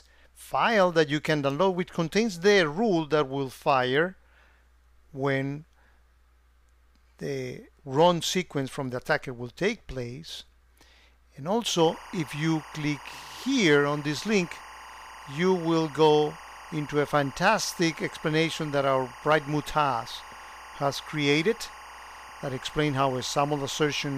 file that you can download which contains the rule that will fire when the run sequence from the attacker will take place. And also, if you click here on this link, you will go into a fantastic explanation that our Bright mutas has created that explain how a SAML assertion